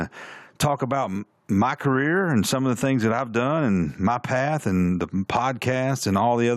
uh, talk about my career and some of the things that I've done and my path and the podcast and all the